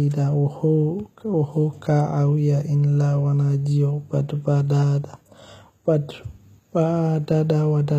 wuxuu leeyahay muhiimad gaar ah oo